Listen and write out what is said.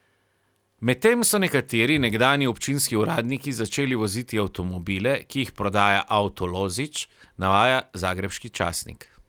Medtem so nekateri nekdanji občinski uradniki začeli voziti avtomobile, ki jih prodaja Auto Lozić, navaja zagrebški časnik.